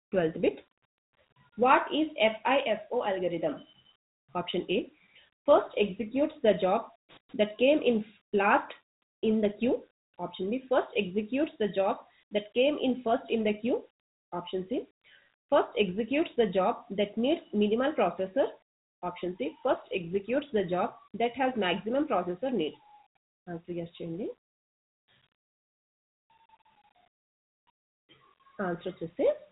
12th bit. What is FIFO algorithm? Option A, first executes the job that came in last in the queue, option B. First executes the job that came in first in the queue, option C. First executes the job that needs minimal processor, option C. First executes the job that has maximum processor needs. Answer yes, Chindi. Answer to C.